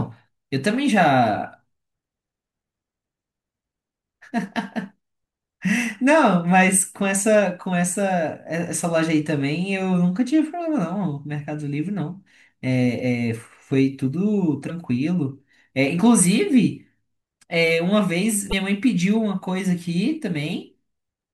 eu também já. Não, mas com essa, com essa, essa loja aí também, eu nunca tive problema, não. Mercado Livre, não. É, é, foi tudo tranquilo. É, inclusive, é, uma vez minha mãe pediu uma coisa aqui também,